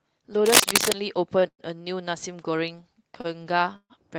Lourdes recently opened a new Nasi Goreng Kerang